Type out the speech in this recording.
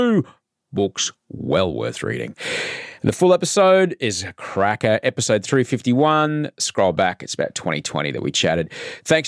books well worth reading. The full episode is a cracker. Episode 351. Scroll back, it's about 2020 that we chatted. Thanks